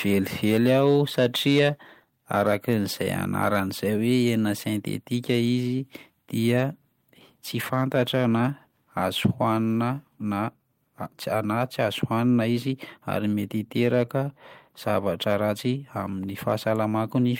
velively aho satria arakin'izay anarany izay hoe hena sentetika izy dia tsy fantatra na azo hohanina na ts- na tsy azo hohanina izy ary mety hiteraka zavatra ratsy amin'ny fahasalamako ny